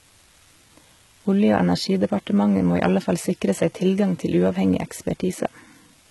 Olje- og energidepartementet må i alle fall sikre seg tilgang til uavhengig ekspertise.